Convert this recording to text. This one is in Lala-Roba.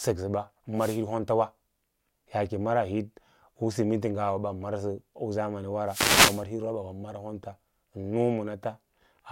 saksa ba hit hon ta wa yaae maras u cement nga ban mar maraz u zamanina ba man u robawa ban mar honts nooma nats a